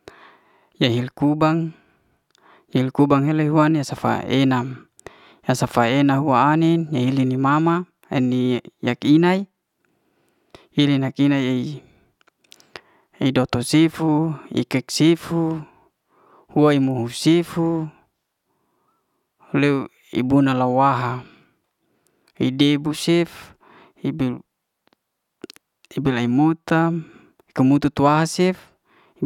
Ye'heli kubang, ye'heli kubang yal'wane saf e en'nam, ya safa en'nam wa ai'nin ye ely'ni mama eny yak'inai. ely nak kina ei i do to sifu, ikok sifu, huaimu sifu loy ibuna la wa'ha idi'bu cef ibe lai mutam ko mutu to a'sif